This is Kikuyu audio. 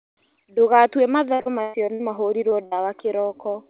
Ndũgatue matharũ macio nĩmahuhĩirwo ndawa kĩroko.